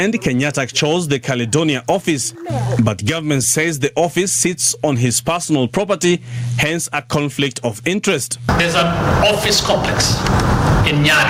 end, Kenyatta chose the Caledonia office, but government says the office sits on his personal property, hence a conflict of interest. There's an office complex in Nyeri,